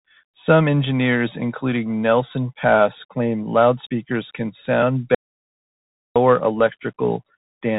Some engineers, including Nelson Pass claim loudspeakers can sound lower electrical